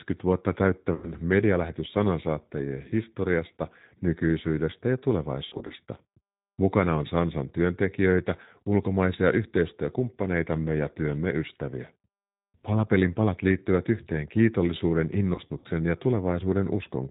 50 vuotta täyttävän medialähetys sanansaattajien historiasta, nykyisyydestä ja tulevaisuudesta. Mukana on Sansan työntekijöitä, ulkomaisia yhteistyökumppaneitamme ja työmme ystäviä. Palapelin palat liittyvät yhteen kiitollisuuden, innostuksen ja tulevaisuuden uskon